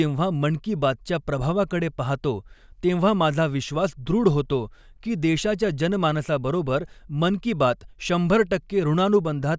जेव्हा मन की बात च्या प्रभावाकडे पाहतो, तेव्हा माझा विश्वास दृढ होतो की, देशाच्या जनमानसाबरोबर मन की बात शंभर टक्के ॠणानुबंधात